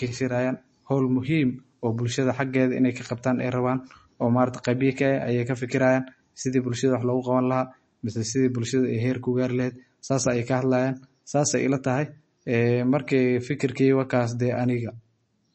faahfaahsan. Inta badan.